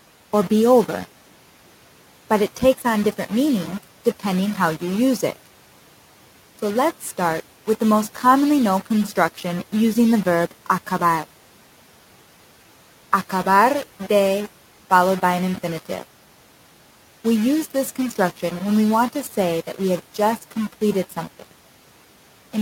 or be over, but it takes on different meanings depending how you use it. So let's start with the most commonly known construction using the verb acabar. Acabar de followed by an infinitive. We use this construction when we want to say that we have just completed something.